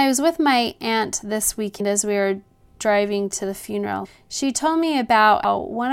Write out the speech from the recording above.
I was with my aunt this weekend as we were driving to the funeral, she told me about how one